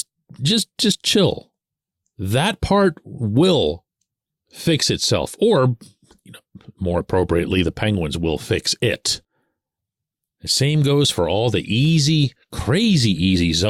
just just chill. That part will fix itself, or you know, more appropriately, the Penguins will fix it. The same goes for all the easy, crazy easy zone